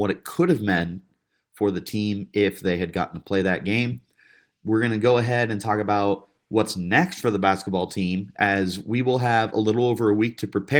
what it could have meant for the team if they had gotten to play that game. We're going to go ahead and talk about what's next for the basketball team, as we will have a little over a week to prepare